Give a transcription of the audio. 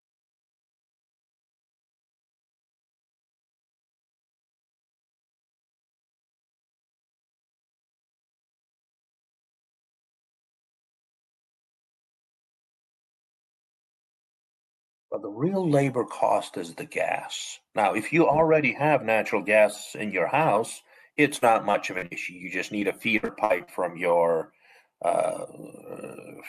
But the real labor cost is the gas. Now, if you already have natural gas in your house, it's not much of an issue. You just need a feeder pipe from your uh,